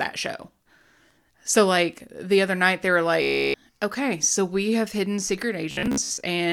that show. So like the other night they were like okay, so we have hidden secret agents, and